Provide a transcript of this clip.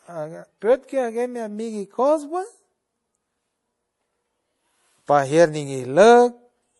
püt kej ajguey mi amiga ikojts pues, pajier ninguijlock